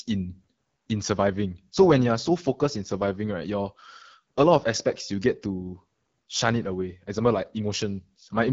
in in surviving. So when you're so focused in surviving, right, you're a lot of aspects you get to shun it away. Example like emotions. My